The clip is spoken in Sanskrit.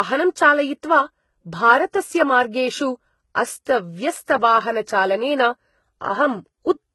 वाहनं चालयित्वा, भारतस्य मार्गेषु अस्तव्यस्तवाहनचालनेन अहम्